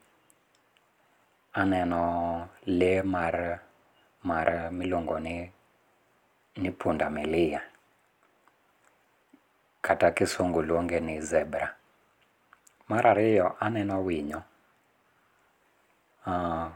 aneno lee mar mar miluongo ni punda milia kata kisungu luonge ni zebra. Mar ariyo aneno winyo,